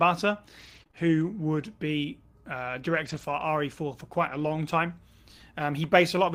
Shibata, who would be uh, director for RE4 for quite a long time. Um, he based a lot of